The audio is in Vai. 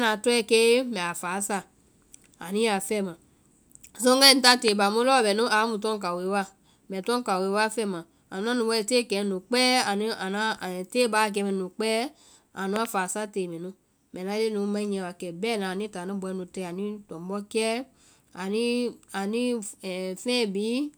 a tɔɛ kɛe mbɛ a faasa. Anui ya fɛma, so ŋgae ŋ ta tée ba mu lɔɔ bɛ nu aa mu tɔ́ŋ kaoe wa, mbɛ tɔ́ŋ kaoe wa fɛma, anuã nu wae tée kɛɛ nu kpɛɛ, tée baa kɛ nu nu kpɛɛ anuã faasa tée mɛ nu. Mbɛ na leŋɛ nu mai nyia wa kɛ bɛɛ na anuĩ táa anu bɔɛ nu tɛ, anui fɛɛ bii,